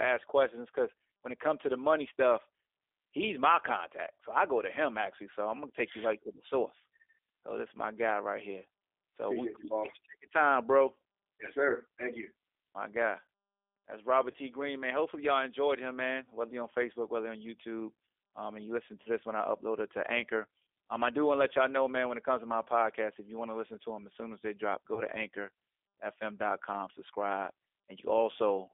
ask questions. Cause when it comes to the money stuff, he's my contact. So I go to him actually. So I'm gonna take you right to the source. So this is my guy right here. So Appreciate we you, take your time, bro. Yes, sir. Thank you. My guy. That's Robert T. Green, man. Hopefully y'all enjoyed him, man. Whether you're on Facebook, whether on YouTube, um, and you listen to this when I upload it to Anchor. Um, I do want to let y'all know, man, when it comes to my podcast, if you want to listen to them as soon as they drop, go to anchorfm.com, subscribe, and you also,